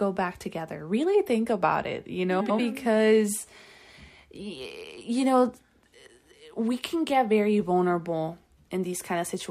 go back together. Really think about it, you know, yeah. because, you know, we can get very vulnerable in these kind of